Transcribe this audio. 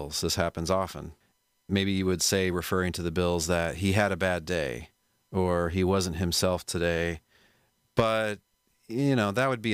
This happens often. Maybe you would say, referring to the Bills, that he had a bad day or he wasn't himself today. But, you know, that would be